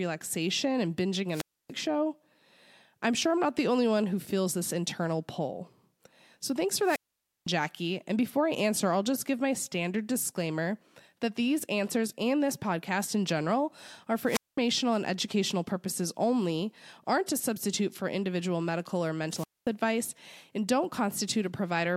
relaxation and binging show? I'm sure I'm not the only one who feels this internal pull. So, thanks for Jackie. And before I answer, I'll just give my standard disclaimer that these answers and this podcast in general are for informational and educational purposes only, aren't a substitute for individual medical or mental advice, and don't constitute a provider